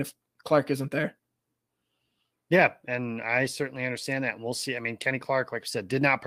if Clark isn't there. Yeah, and I certainly understand that. And we'll see. I mean, Kenny Clark, like I said, did not